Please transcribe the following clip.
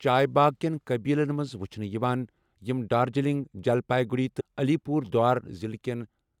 چائے باغ کٮ۪ن قٔبیٖلن منٛز وُچھنہٕ یِوان یِم دارجلنگ، جلپائی گٗڑی تہٕ علی پوٗردوار ضلعہٕ کٮ۪ن